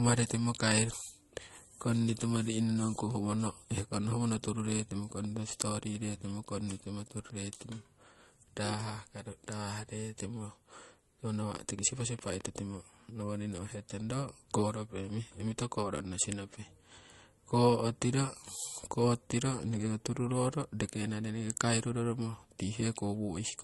Kumaritimo kongnitimo ri'nonongku howono ehkong howono tururetimo stori retimo kong nitimo rah retimo nawa' tiki sipasipai tutimo nowori nohetong, ro korope mito korongno sinope kotiro enekeko tururoro rekenari eneke kairuroromo tii heko wo ihko